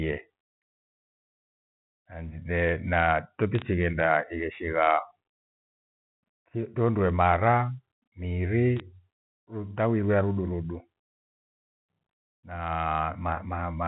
And the na tukicheghenda igheshigha tuundue mara mirii utawiwea rudu rudu na